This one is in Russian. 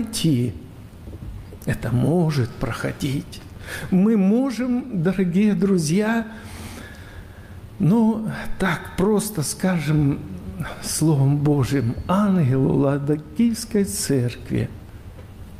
пройти. Это может проходить. Мы можем, дорогие друзья, ну, так просто скажем Словом Божьим, ангелу Ладокийской церкви